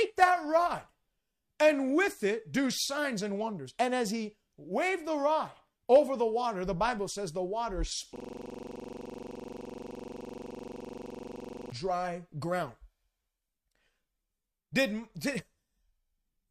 that rod and with it do signs and wonders. And as he waved the rod, over the water, the Bible says the water split dry ground. Did, did,